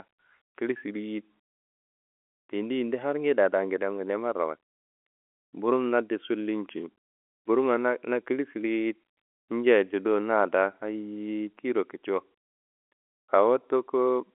kili siriyit. Tendi yindi halngedea da ngedengede marrawayit. Burun na de sullin ciyi, burumma na kili siliyit injia juduwo na da hayiyi tiyiro kiciwo awo toko